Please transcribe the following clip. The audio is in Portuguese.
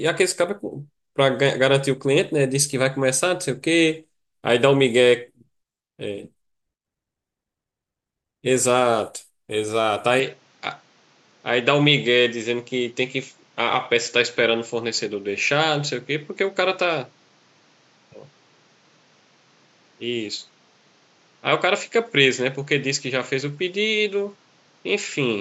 e aqueles caras para garantir o cliente, né? Disse que vai começar, não sei o quê. Aí dá o migué. é, exato, exato. Aí, a- aí dá o migué dizendo que tem que. A, a peça está esperando o fornecedor deixar, não sei o quê, porque o cara tá. Isso. Aí o cara fica preso, né? Porque diz que já fez o pedido. Enfim.